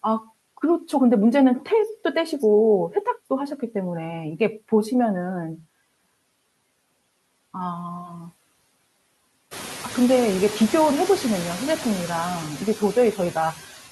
아, 그렇죠. 근데 문제는 떼도 떼시고 세탁도 하셨기 때문에 이게 보시면은, 아, 아, 근데 이게 비교를 해보시면요. 새 제품이랑 이게 도저히 저희가